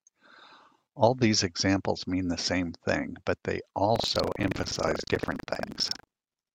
All these examples mean the same thing but they also emphasize different things.